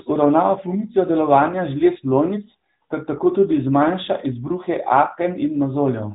uravnava funkcijo delovanja žlez lojnic ter tako tudi zmanjša izbruhe aken in mozoljev.